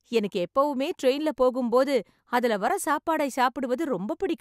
எனக்கு எப்பவுமே ட்ரெயின்ல போகும்போது அதுல வர சாப்பாடை சாப்பிடுவது ரொம்ப பிடிக்கும்